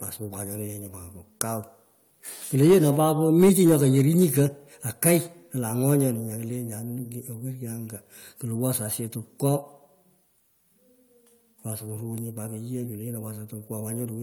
baas, opwan chonu yee nyu kau kulo yее по раро mi chi ngo koyorinyi kulo κο, ακαι, alan ngo nyoni nya wer, anga, kolo wasu asiyech tonwegho. Baas aruwen nyu pat kiyech lengini, lakwor owan nyoru